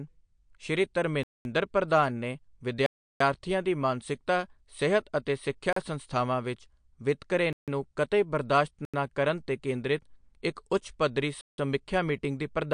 ਸ਼੍ਰੀ ਧਰਮੇਂਦਰ ਪ੍ਰਧਾਨ ਨੇ ਵਿਦਿਆਰਥੀਆਂ ਦੀ ਮਾਨਸਿਕ ਸਿਹਤ ਅਤੇ ਸਿੱਖਿਆ ਸੰਸਥਾਵਾਂ ਵਿੱਚ ਵਿਤਕਰੇ ਨੂੰ ਕਤਈ ਬਰਦਾਸ਼ਤ ਨਾ ਕਰਨ ਤੇ ਕੇਂਦ੍ਰਿਤ ਇੱਕ ਉੱਚ ਪੱਧਰੀ ਸਮੀਖਿਆ ਮੀਟਿੰਗ ਦੀ